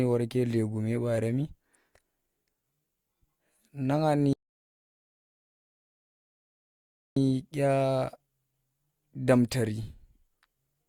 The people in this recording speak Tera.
war ke dlegume baaremi nanga ni dya damtari